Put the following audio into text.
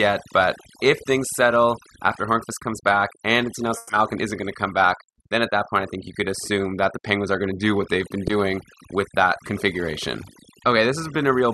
yet, but if things settle after Hornqvist comes back and it's announced that Malkin isn't going to come back, then at that point, I think you could assume that the Penguins are going to do what they've been doing with that configuration. Okay, this has been a real